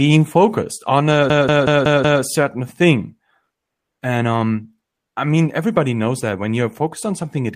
being focused on a certain thing and um, I mean, everybody knows that when you're focused on something, it